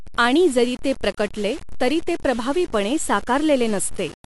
आणि जरी ते प्रकटले तरी ते प्रभावी पणए साकारलेले नसते.